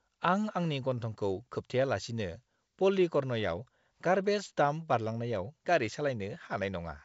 आं आंनि गन्थंखौ खोबथेयालासिनो पाल्लीकरनईआव गार्बेज डाम्प बारलांनायाव गारि सालायनो हानाय नङा!